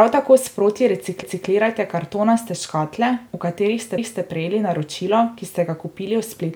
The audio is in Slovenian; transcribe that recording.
Prav tako sproti reciklirajte kartonaste škatle, v katerih ste prejeli naročilo, ki ste ga kupili v spletni